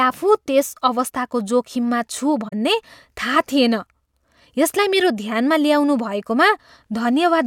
आफू त्यस अवस्थाको जोखिममा छु भन्ने थाहा थिएन। यसलाई मेरो ध्यानमा ल्याउनु भएकोमा धन्यवाद,